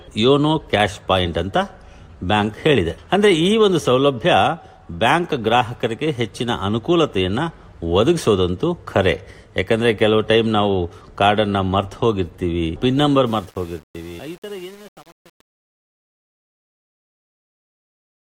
YONO cash point ಅಂತ bank ಹೇಳಿದೆ ಅಂದರೆ ಈ ಒಂದು ಸೌಲಭ್ಯ ಬ್ಯಾಂಕ್ ಗ್ರಾಹಕರಿಗೆ ಹೆಚ್ಚಿನ ಅನುಕೂಲತೆಯನ್ನು ಒದಗಿಸೋದಂತೂ ಖರೆ ಯಾಕಂದರೆ ಕೆಲವು ಟೈಮ್ ನಾವು ಕಾರ್ಡನ್ನು ಮರ್ತು ಹೋಗಿರ್ತೀವಿ ಪಿನ್ ನಂಬರ್ ಮರ್ತು ಹೋಗಿರ್ತೀವಿ ಈ ಥರ ಏನೇನೋ ಸಮಸ್ಯೆಗಳಿರುತ್ತೆ ಸೊ ಅಂಥವ್ರಿಗೆ ಇದು ಬಹಳ ಅನುಕೂಲ ಜೊತೆಗೆ